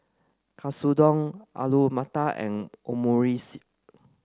Katsudon Alu Matar and Omurice